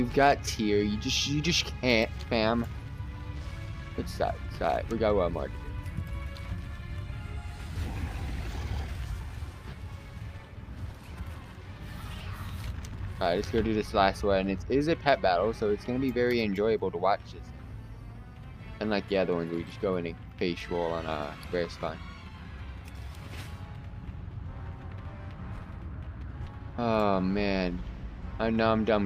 you've got tier, you just, you just can't, fam. It's that. It's that. We got one more. Alright, let's go do this last one. and It is a pet battle, so it's going to be very enjoyable to watch this. Unlike the other ones, we just go in and face roll on a rare spawn. Oh man. I know I'm done